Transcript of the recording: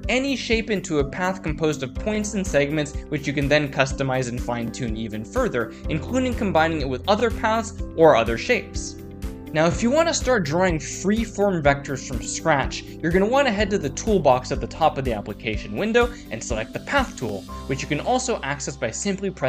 any shape into a path composed of points and segments, which you can then customize and fine-tune even further, including combining it with other paths or other shapes. Now, if you want to start drawing free-form vectors from scratch, you're going to want to head to the toolbox at the top of the application window and select the Path tool, which you can also access by simply